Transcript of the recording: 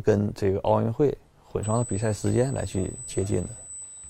跟这个奥运会混双的比赛时间来去接近的。